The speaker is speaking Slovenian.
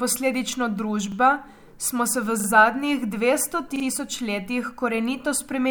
posledično družba, smo se v zadnjih dvesto tisoč letih korenito